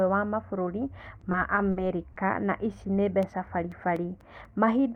wa mabũrũrĩ ma Amerika na ici nĩ mbeca baribari, mahinda